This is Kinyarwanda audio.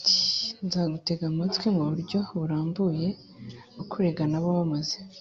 ati nzagutega amatwi mu buryo burambuye abakurega na bo bamaze